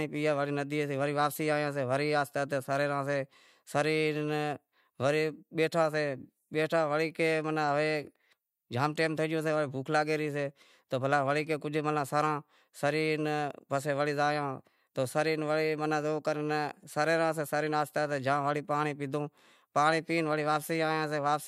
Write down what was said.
پیئے ندیئے تھی واپسی آیا سے وڑے آہستے آہستے سرے رہاسیں سرے ورے بیٹھا سے بیتھا ہوے کہیں جام ٹیم تھے گیو سے ہوے بوکھ لاگے رہی تو بلا وڑے کہے کجھ ماناں سراں، سری پسے وڑے زایاں تو سرے وڑے زیووکر سرے رہیا سے سرے پسے وڑے آہستے آہستے جاں پانڑی پیدہو۔ پانڑی پی وڑے واپسی آیاسیں، واپسی